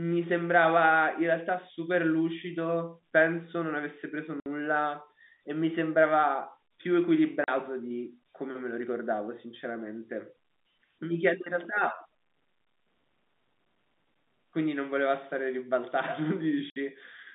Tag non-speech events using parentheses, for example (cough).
mi sembrava in realtà super lucido, penso non avesse preso nulla e mi sembrava più equilibrato di come me lo ricordavo, sinceramente. Mi chiedo in realtà Quindi non voleva stare ribaltato, (laughs) dici?